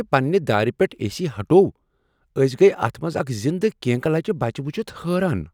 پنٛنہِ دارِ پٮ۪ٹھٕ اے سی ہٹوو، أسۍ گٔیۍ اتھ منٛز اکھ زندٕ كینكہٕ لٕچہِ بچہٕ ؤچھتھ حٲران۔